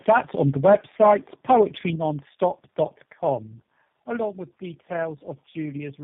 that on the website poetrynonstop.com along with details of Julia's